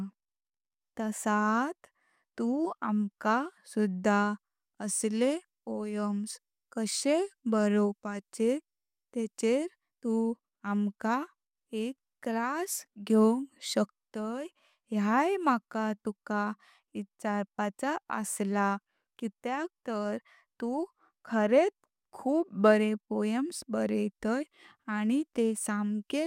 तसत तु आम्का सुध्दा असले पोएम्स कशे बारोवपाचे तेचेर तु आम्का एक क्लास घेवक शकतय ह्याय मका तुका विचारपाच आासला कित्याक तारा तु खरेत खूप बरे पोएम्स बारायतय आनि तेह समके